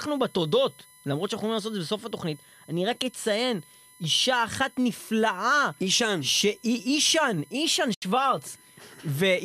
בתודות, למרות שאנחנו יכולים לעשות את זה בסוף התוכנית, אני רק אציין אישה אחת נפלאה. אישן. שהיא אישן, אישן שוורץ. ואישה